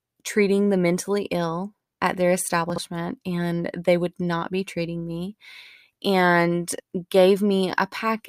treating the mentally ill at their establishment and they would not be treating me and gave me a packet